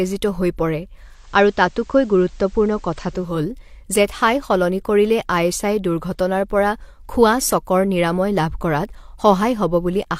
উত্তেজিত হৈ পৰে আৰু তাতোকৈ গুৰুত্বপূৰ্ণ কথাটো হ'ল যে ঠাই সলনি কৰিলে আয়েশাই দুৰ্ঘটনাৰ পৰা খোৱা চঁকৰ নিৰাময় লাভ কৰাত সহায় হ'ব বুলি